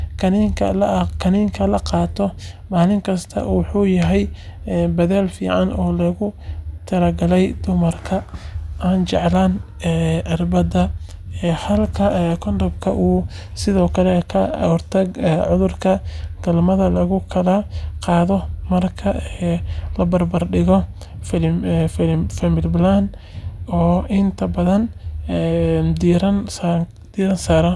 kaniiniga la qaato maalin kasta wuxuu yahay beddel fiican oo loogu talagalay dumarka aan jeclayn irbada, halka kondhomka uu sidoo kale ka hortago cudurada galmada lagu kala qaado marka la barbar dhigo Femiplan oo inta badan diiradda saara uurka kaliya. Sidoo kale, hababka dabiiciga